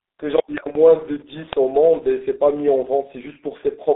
que genre, il y a moins de 10 au monde et c'est pas mis en vente, c'est juste pour ses propres